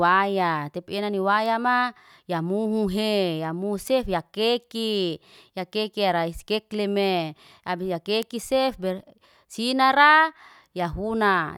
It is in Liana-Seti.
waya. Tep enane waya ma, ya muhu he. Ya muhsef, ya keki. Ya keki ara skekleme abya kekesef ber sinar ra, ya huna.